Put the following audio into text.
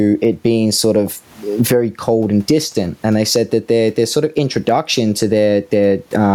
it being sort of very cold and distant. And they said that their their sort of introduction to their their